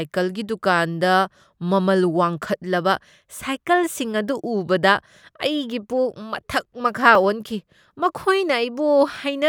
ꯁꯥꯏꯀꯜꯒꯤ ꯗꯨꯀꯥꯟꯗ ꯃꯃꯜ ꯋꯥꯡꯈꯠꯂꯕ ꯁꯥꯏꯀꯜꯁꯤꯡ ꯑꯗꯨ ꯎꯕꯗ ꯑꯩꯒꯤ ꯄꯨꯛ ꯃꯊꯛ ꯃꯈꯥ ꯑꯣꯟꯈꯤ꯫ ꯃꯈꯣꯏꯅ ꯑꯩꯕꯨ ꯍꯩꯅꯗꯕ